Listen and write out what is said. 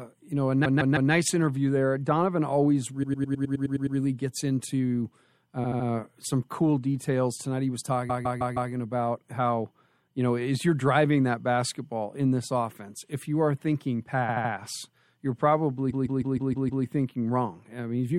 you know a nice interview there. Donovan always really gets into uh, some cool details. Tonight he was talking about how you know is you're driving that basketball in this offense. If you are thinking pass, you're probably thinking wrong. I mean, if you